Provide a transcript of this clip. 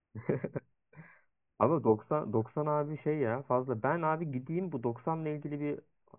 Ama 90 90 abi şey ya fazla. Ben abi gideyim bu 90'la ilgili bir